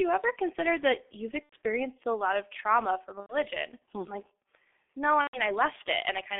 you ever considered that you've experienced a lot of trauma from religion? Hmm. I'm like, No, I I left it. And I kind